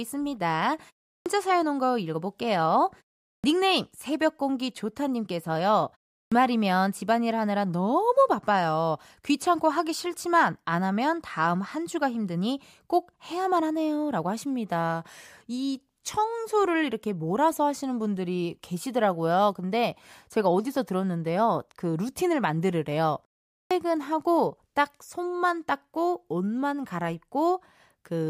있습니다. 문자 사연 온 거 읽어볼게요. 닉네임 새벽 공기 좋다님께서요. 주말이면 집안일 하느라 너무 바빠요. 귀찮고 하기 싫지만 안 하면 다음 한 주가 힘드니 꼭 해야만 하네요라고 하십니다. 이 청소를 이렇게 몰아서 하시는 분들이 계시더라고요. 근데 제가 어디서 들었는데요. 그 루틴을 만들으래요. 퇴근하고 딱 손만 닦고 옷만 갈아입고 그